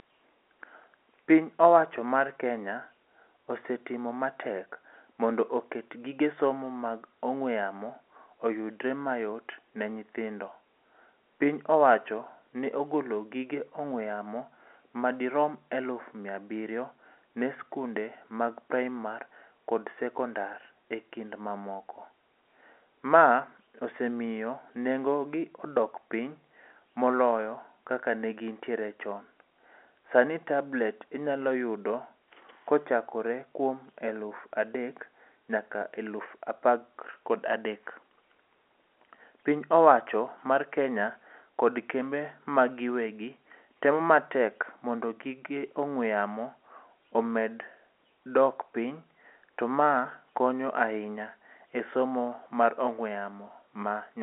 Piny owacho mar Kenya osetimo matek mondo oket gige somo mag ong'ue yamo oyudre mayot ne nyithindo. Piny owacho ne ogolo gige ong'ue yamo madirom elufu miya abiriyo ne sikunde mag praimar kod sekondar ekind mamoko. Ma osemiyo nengo gi odok piny moloyo kaka ne gintiere chon. Sani tablet inyalo yudo kochakore kuom eluf adek nyaka eluf apar kod adek. Piny owacho mar Kenya kod kembe mag gi giwegi temo matek mondo gige ong'ue yamo omed dok piny to ma konyo ahinya esomo mar ong'ue yamo ma